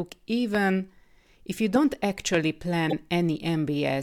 even if you don't actually plan any NBS